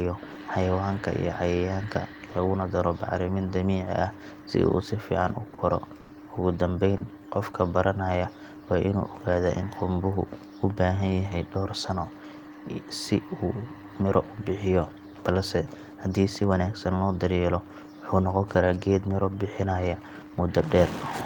xayawaanka iyo cayayaanka, laguna daro bacrimin dabiici ah si uu si fiican u koro. Ugu dambayn, qofka baranaya waa inuu ogaadaa in qumbuhu u baahan yahay dhowr sano si uu miro u bixiyo, balse haddii si wanaagsan loo daryeelo, wuxuu noqon karaa geed miro bixinaya muddo dheer.